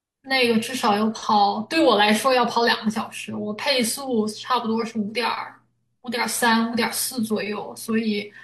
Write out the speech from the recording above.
那个至少要跑，对我来说要跑两个小时，我配速差不多是五点五点三、五点四左右，所以